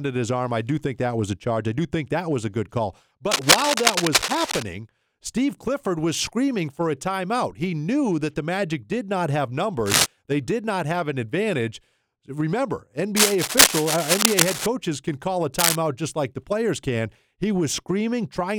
his arm. I do think that was a charge. I do think that was a good call. But while that was happening, Steve Clifford was screaming for a timeout. He knew that the Magic did not have numbers, they did not have an advantage. Remember, NBA official, uh, NBA head coaches can call a timeout just like the players can. He was screaming, trying